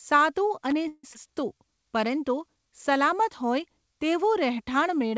સાદું અને સસ્તું, પરંતુ સલામત હોય તેવું રહેઠાણ